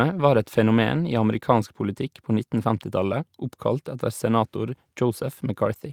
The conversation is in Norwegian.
var et fenomen i amerikansk politikk på 1950-tallet, oppkalt etter senator Joseph McCarthy.